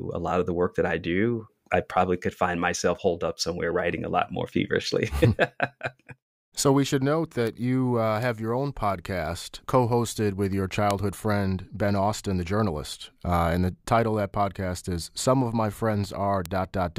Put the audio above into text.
a lot of the work that I do, I probably could find myself holed up somewhere writing a lot more feverishly. So we should note that you uh, have your own podcast co-hosted with your childhood friend Ben Austin, the journalist, uh, and the title of that podcast is "Some of My Friends Are Dot Dot